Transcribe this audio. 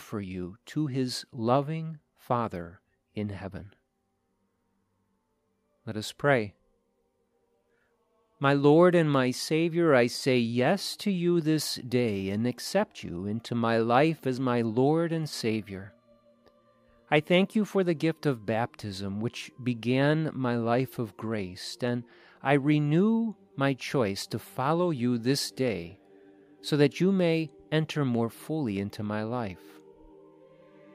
you to his loving Father in heaven. Let us pray. My Lord and my Savior, I say yes to you this day and accept you into my life as my Lord and Savior. I thank you for the gift of baptism, which began my life of grace, and I renew my choice to follow you this day, so that you may enter more fully into my life.